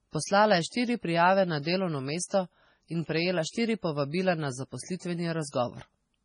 Poslala je štiri prijave na delovno mesto in prejela štiri povabila na zaposlitveni razgovor.